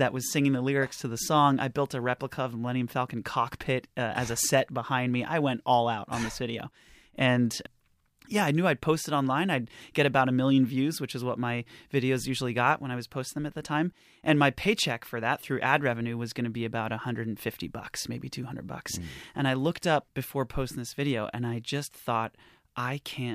that was singing the lyrics to the song. I built a replica of Millennium Falcon cockpit uh, as a set behind me. I went all out on this video. And yeah, I knew I'd post it online. I'd get about a million views, which is what my videos usually got when I was posting them at the time. And my paycheck for that through ad revenue was going to be about 150 bucks, maybe 200 bucks. Mm. And I looked up before posting this video and I just thought, I can't